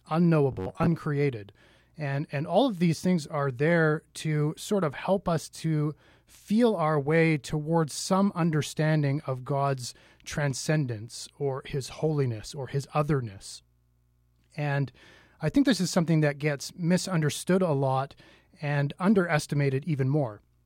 unknowable, uncreated. And, and all of these things are there to sort of help us to feel our way towards some understanding of God's transcendence or his holiness or his otherness. And I think this is something that gets misunderstood a lot and underestimated even more.